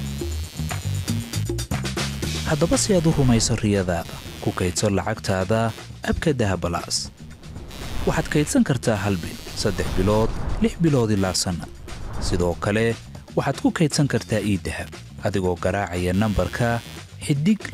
haddaba si aad u rumayso riyadaada ku kaydso lacagtaada abka dahabalaas waxaad kaydsan kartaa hal bil saddex bilood lix bilood ilaa sannad sidoo kale waxaad ku kaydsan kartaa ii dahab adigoo garaacaya nambarka xidig